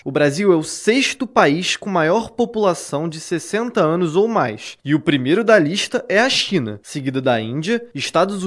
O Brasil é o sexto país com maior população de 60 anos ou mais, e o primeiro da lista é a China, seguida da Índia, Estados